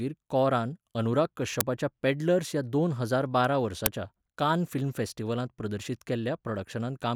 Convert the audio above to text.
कौरान, अनुराग कश्यपाच्या पॅडलर्स ह्या दोन हजार बारा वर्साच्या, कान फिल्म फॅस्टिवलांत प्रदर्शीत केल्ल्या, प्रॉडक्शनांत काम